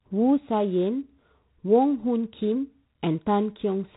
Wu Tsai Yen Wong Hung Khim and Tan Keong